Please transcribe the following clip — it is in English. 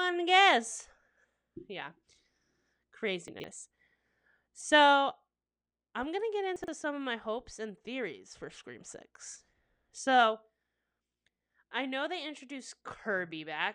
one guess? Yeah. Craziness. So I'm going to get into some of my hopes and theories for Scream 6. So I know they introduced Kirby back